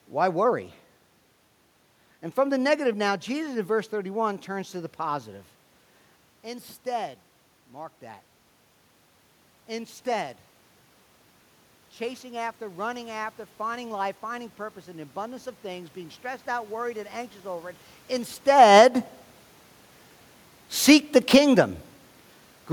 why worry and from the negative now jesus in verse 31 turns to the positive Instead, mark that. Instead, chasing after, running after, finding life, finding purpose, an abundance of things, being stressed out, worried, and anxious over it. Instead, seek the kingdom.